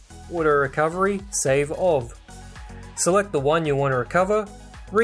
Auto Recovery Save Of. Select the one you want to recover,